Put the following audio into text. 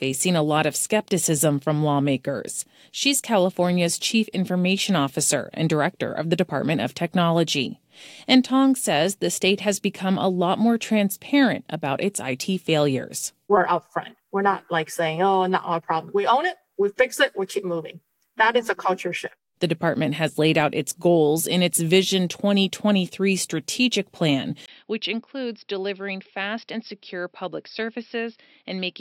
facing a lot of skepticism from lawmakers. She's California's chief information officer and director of the Department of Technology. And Tong says the state has become a lot more transparent about its IT failures. We're upfront. We're not like saying, oh, not our problem. We own it, we fix it, we keep moving. That is a culture shift. The department has laid out its goals in its Vision 2023 strategic plan, which includes delivering fast and secure public services and making